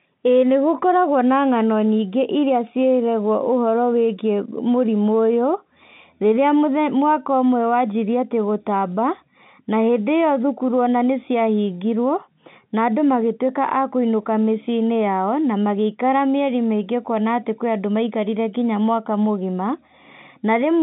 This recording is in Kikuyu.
ĩĩ nĩgũkoragwo na ng'ano nyingĩ iria ciĩragwo ũhoro wĩgiĩ gũ mũrimũ ũyũ, rĩrĩa mũthe mwaka ũmwe wambĩrĩirie gũtamba, na hĩndĩ ĩyo thukuru ona nĩciahingirwo, na andũ magĩtwĩka a kũinũka mici-inĩ yao, na magĩikara mĩeri mĩingĩ kuona atĩ nĩkũrĩ andũ maikarire nginya mwaka mũgima, na rĩmwe